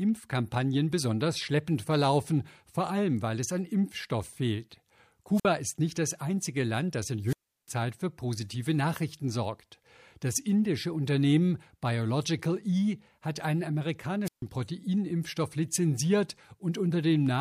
Impfkampagnen besonders schleppend verlaufen, vor allem weil es an Impfstoff fehlt. Kuba ist nicht das einzige Land, das in Zeit für positive Nachrichten sorgt. Das indische Unternehmen Biological E hat einen amerikanischen Proteinimpfstoff lizenziert und unter dem